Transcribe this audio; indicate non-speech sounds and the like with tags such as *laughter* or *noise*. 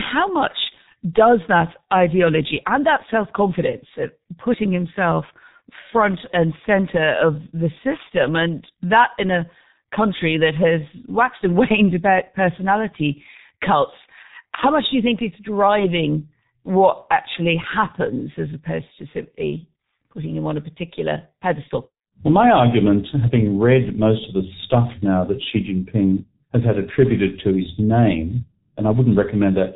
how much does that ideology and that self confidence, uh, putting himself front and center of the system, and that in a country that has waxed and *laughs* waned about personality cults, how much do you think it's driving what actually happens as opposed to simply putting him on a particular pedestal? Well, my argument, having read most of the stuff now that Xi Jinping has had attributed to his name, and I wouldn't recommend that